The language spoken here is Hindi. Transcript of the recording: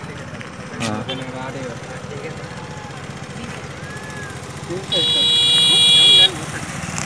हाँ।